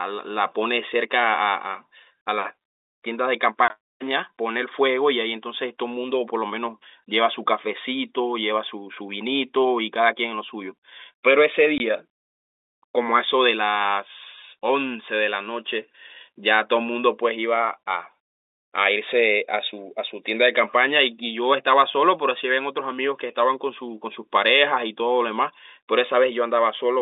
la, la pone cerca a, a, a las tiendas de campaña, pone el fuego y ahí entonces todo el mundo por lo menos lleva su cafecito, lleva su, su vinito y cada quien lo suyo. Pero ese día como a eso de las 11 de la noche, ya todo el mundo pues iba a, a irse a su, a su tienda de campaña y, y yo estaba solo, pero así ven otros amigos que estaban con, su, con sus parejas y todo lo demás, pero esa vez yo andaba solo